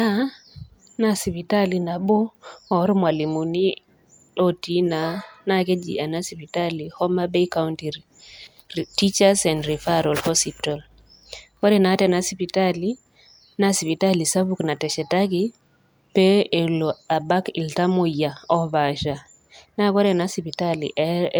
naa sipitali nabo olmwalimuni otii naa naa keji ena sipitali Homabay County Teachers and Referral Hospital. ore naa tena sipitali, naa sipitali nateshetaki pee elo abak iltamoyia opaasha. Naa ore ena sipitali naa